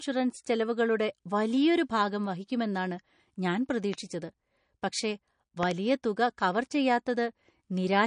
Insurance ചെലവുകളുടെ വലിയൊരു ഭാഗം വഹിക്കുമെന്നാണ് ഞാൻ പ്രതീക്ഷിച്ചത്. പക്ഷെ വലിയ തുക കവർ ചെയ്യാത്തത്